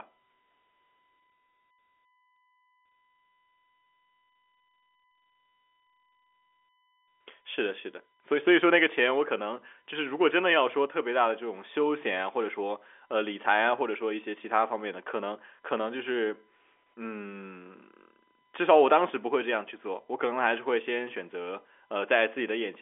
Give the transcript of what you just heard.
是的，是的，所以所以说那个钱，我可能就是如果真的要说特别大的这种休闲啊，或者说呃理财啊，或者说一些其他方面的，可能可能就是嗯，至少我当时不会这样去做，我可能还是会先选择呃在自己的眼